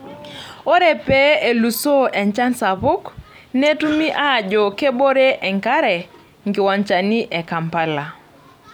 Ore pee elusoo enchan sapuk, netumi ajo kebore enkare nkiwanchani e Kampala.